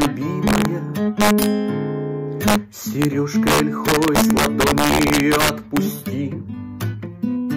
любимая Сережка Эльхой с ладони отпусти